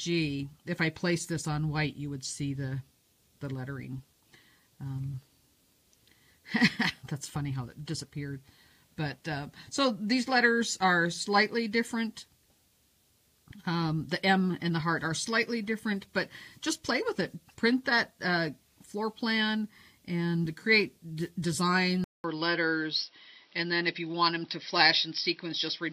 if I place this on white, you would see the, the lettering. Um, that's funny how it disappeared. But uh, so these letters are slightly different. Um, the M and the heart are slightly different, but just play with it. Print that uh, floor plan and create designs or letters. And then if you want them to flash in sequence, just